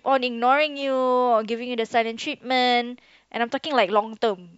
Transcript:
on ignoring you or giving you the silent treatment and I'm talking like long term